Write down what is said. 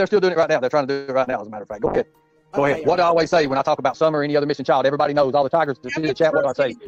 They're still doing it right now. They're trying to do it right now, as a matter of fact. Go ahead. Go okay, ahead. What do I always say when I talk about summer or any other mission child? Everybody knows all the Tigers see the chat. What do I say?